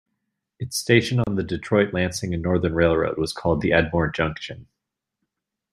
Its station on the Detroit, Lansing and Northern Railroad was called "Edmore Junction".